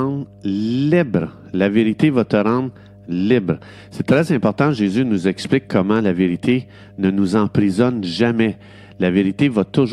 libre. La vérité va te rendre libre. C'est très important. Jésus nous explique comment la vérité ne nous emprisonne jamais. La vérité va toujours